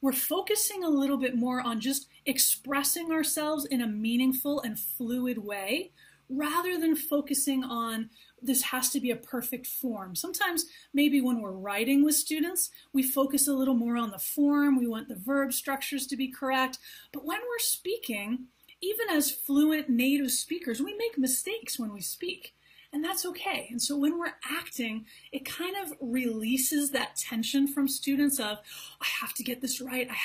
we're focusing a little bit more on just expressing ourselves in a meaningful and fluid way rather than focusing on this has to be a perfect form. Sometimes, maybe when we're writing with students, we focus a little more on the form. We want the verb structures to be correct. But when we're speaking, even as fluent native speakers, we make mistakes when we speak. And that's okay. And so when we're acting, it kind of releases that tension from students of, I have to get this right, I